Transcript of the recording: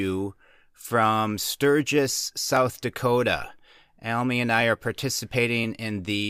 you from Sturgis, South Dakota. Almy and I are participating in the